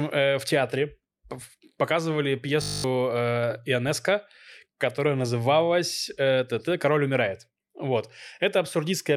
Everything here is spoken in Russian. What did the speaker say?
э, в театре показывали пьесу э, Ионеско, которая называлась э, Король умирает». Вот. Это абсурдистская